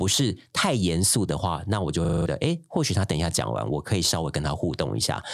是太严肃的话，那我就会得，哎，或许他等一下讲完，我可以稍微跟他互动一下。